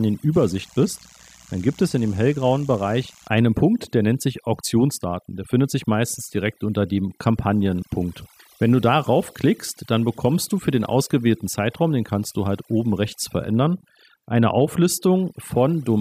Kampagnenübersicht bist, dann gibt es in dem hellgrauen Bereich einen Punkt, der nennt sich Auktionsdaten. Der findet sich meistens direkt unter dem Kampagnenpunkt. Wenn du darauf klickst, dann bekommst du für den ausgewählten Zeitraum, den kannst du halt oben rechts verändern, eine Auflistung von